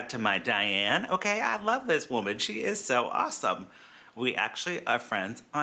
to my Diane, okay? I love this woman. She is so awesome. We actually are friends on